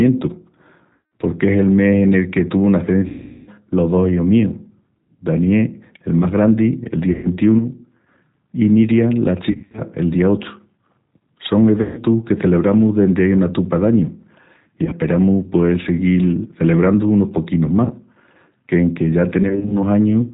porque es el mes en el que tuvun nacencia los dos ijus míus. Daniel, el más grandii, el día ventiunu, i Miriam, la chica, el día ochu. Son eventus que celebramus dendi ai una tupa d'añus i asperamus poel siguil celebrandu unus poquinus más, que enque ya tenemus unus añus